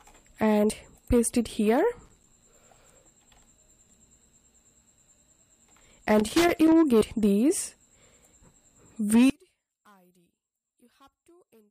and paste it here and here you will get these vid id you have to enter